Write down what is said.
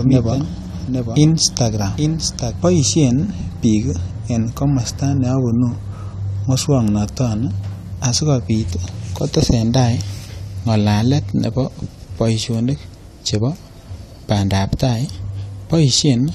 komiten nebo Instagram boisien bik en komosta ne abunu moswoknatanito asikobit kotesentai ngalalet ab boisionik chebo bandap tai boisien